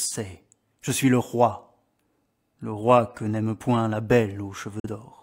sais, je suis le roi, le roi que n'aime point la belle aux cheveux d'or.